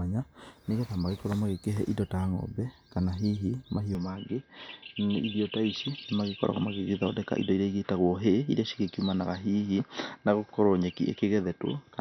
mwanya nĩ getha magĩkorwo magĩkĩhe indo ta, ngʹombe kana hihi mahiũ mangĩ. Irio ta ici nĩ magĩkoragwo magĩgĩthondeka indo iria igĩtagũo hĩĩ, iria cigĩkiumanaga hihi na gũkorwo nyeki ĩkĩgethetwo